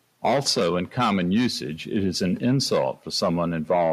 Also in common usage it is an insult for someone involved